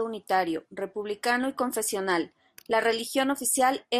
unitario, republicano y confesional; la religión oficial